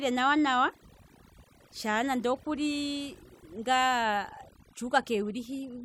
nawa nawa, shaa nande okuli ngaa tshuuka keewili